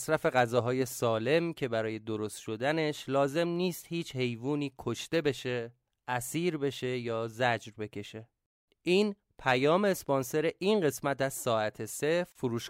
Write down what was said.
مصرف غذاهای سالم که برای درست شدنش لازم نیست هیچ حیوانی کشته بشه، اسیر بشه یا زجر بکشه. این پیام اسپانسر این قسمت از ساعت سه فروشگاه